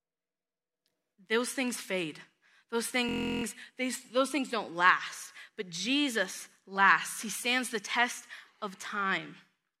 those things fade. Those things, they, those things don't last. But Jesus lasts. He stands the test of time.